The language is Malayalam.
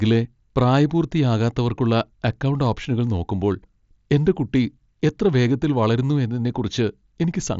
പ്രായപൂർത്തിയാകാത്തവർക്കുള്ള അക്കൗണ്ട് ഓപ്ഷനുകൾ നോക്കുമ്പോൾ എന്റെ കുട്ടി എത്ര വേഗത്തിൽ വളരുന്നു എന്നതിനെക്കുറിച്ച് എനിക്ക്